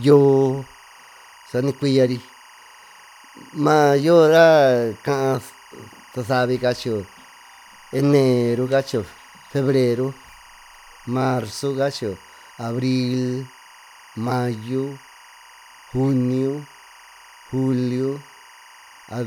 sani cuiyara mayo raa sacaá sasavi cachiyo enero cachiyo febrero, marzo cachiyo abril, mayu, junio, julio,